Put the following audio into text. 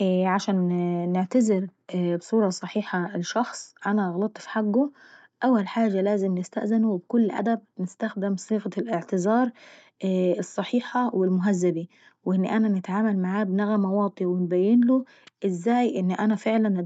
عشان نعتذر بصورة صحيحة لشخص انا اغلطت في حقه، اول حاجة لازم نستأذنه ونستخدم ابكل أدب صيغة الاعتذار الصحيحة والمهذبي. وان انا نتعامل معاه بنغمة واطية وانبينله ازاي انا غلطانة